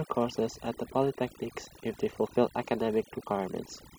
courses at the polytechnics if they fulfil academic requirements